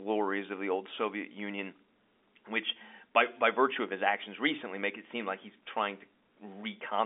glories of the old Soviet Union, which, by, by virtue of his actions recently, make it seem like he's trying to